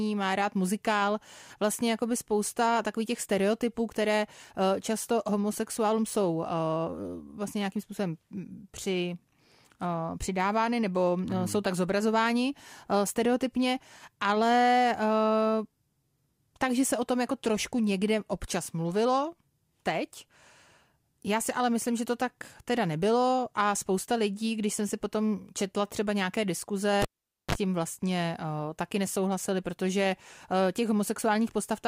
má rád muzikál, vlastně jakoby spousta takových těch stereotypů, které uh, často homosexuálům jsou uh, vlastně nějakým způsobem při eh, přidávány nebo hmm. jsou tak zobrazováni stereotypně, ale takže se o tom jako trošku někde občas mluvilo teď, já si ale myslím, že to tak teda nebylo a spousta lidí, když jsem si potom četla třeba nějaké diskuze, tím vlastně uh, taky nesouhlasili, protože uh, těch homosexuálních postav